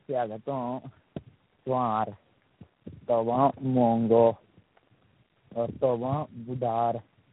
बुधर,